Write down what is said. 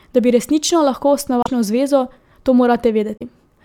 Da bi resnično lahko osnovali uspešno zvezo, to morate vedeti.